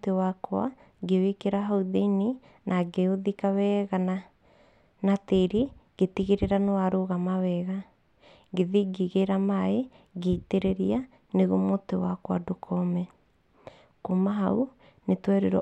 wakwa ngĩwĩkĩra haŭ thĩini na ngĩŭthika wega na tĩĩri ngĩtigĩrĩra nĩwarŭgama wega ngĩthi ngĩgĩra maĩ ngĩotĩrĩria nĩgŭ mŭtĩ wakwa ndŭkoome. Kŭŭma haŭ nĩtwerirwo